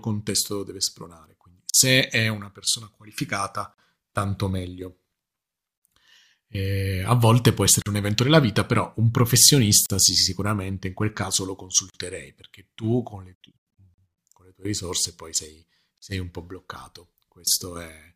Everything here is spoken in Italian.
contesto lo deve spronare. Quindi se è una persona qualificata, tanto meglio. Eh, a volte può essere un evento della vita, però un professionista sì, sì, sicuramente in quel caso lo consulterei, perché tu con le, tu- con le tue risorse poi sei, sei un po' bloccato. Questo è,